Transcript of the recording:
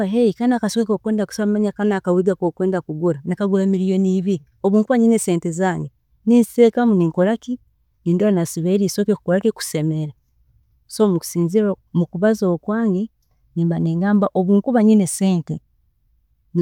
kanu akasoke nikagura million ibiri, obu nkuba nyina senete zange, ninziteekamu ninkagura ninsemera, so nyowe mukorola okwange, ningamba obu nkuba nyina sente